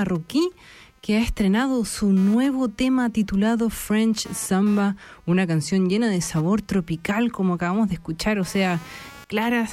marroquí que ha estrenado su nuevo tema titulado French Samba, una canción llena de sabor tropical como acabamos de escuchar, o sea, claras